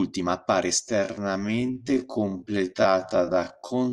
appare esternamente completata da